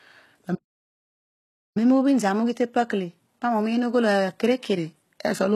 amem ubhin zami oghi obho pami umiin ughol akere kere